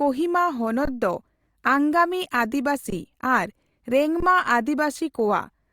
ᱠᱚᱦᱤᱢᱟ ᱦᱚᱱᱚᱛ ᱫᱚ ᱟᱝᱜᱟᱢᱤ ᱟ.ᱫᱤᱵᱟ.ᱥᱤ ᱟᱨ ᱨᱮᱝᱢᱟ ᱟ.ᱰᱤᱵᱟ.ᱥᱤ ᱠᱚᱣᱟᱜ